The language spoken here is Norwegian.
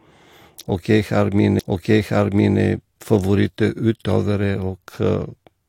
Og jeg har mine favoritt-utøvere og så.